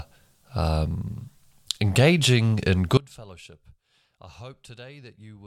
um, engaging in good